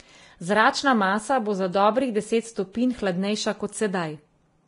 Zračna masa bo za dobrih deset stopinj hladnejša kot sedaj.